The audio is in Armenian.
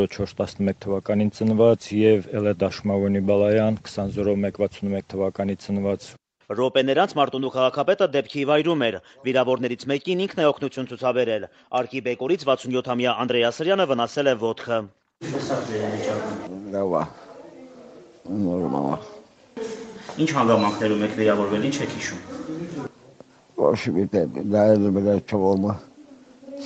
270411 թվականին ծնված եւ Էլե Դաշմավոնի Բալայան 200161 թվականի ծնված Ռոպեներած Մարտունու քաղաքապետը դեպքի վայրում էր։ Վիրավորներից մեկին ինքն է օգնություն ցուցաբերել։ Արկի Բեկորից 67-ամյա Անդրեյ Ասրյանը վնասել է ոտքը։ Լավ է։ Նորմալ է։ Ինչ հանգամանքներում եք վիրավորվել, ինչ եք հիշում։ Ոչ մի տեղ, դա էլ մեր չողը։